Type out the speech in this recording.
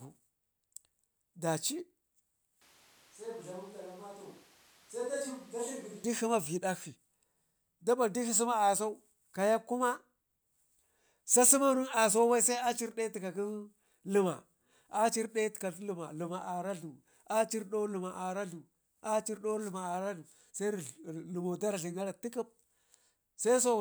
daci, se budlamu da mamma to se de cim da ghergədi dikshi mauggu i'dak shi dabar dikshi sema asau kayak kuma, sa sema nen aso bai se dadli cirrde tika limma acirrde tikak limma, limma a radlu a cirrdo limma a radlu a cirrdo limma a radlu se limmo dardlungara tikem, seso